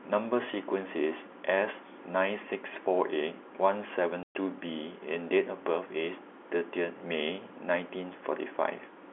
Number Sequence is S nine six four eight one seven two B and date of birth is thirtieth May nineteen forty five